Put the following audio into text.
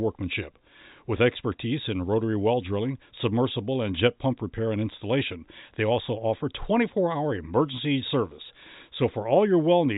workmanship. With expertise in rotary well drilling, submersible, and jet pump repair and installation, they also offer 24 hour emergency service. So for all your well